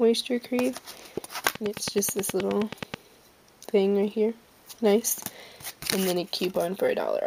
moisture cream and it's just this little thing right here nice and then a coupon for a dollar